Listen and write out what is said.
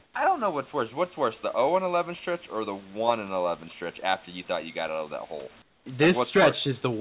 I don't know what's worse. What's worse, the 0 and 11 stretch or the 1 and 11 stretch after you thought you got out of that hole? This like, stretch worse? is the